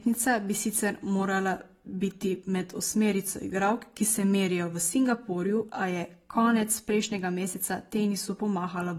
bi sicer morala biti med osmerico igralk, ki se merijo v Singapurju, a je konec prejšnjega meseca tenisu pomahala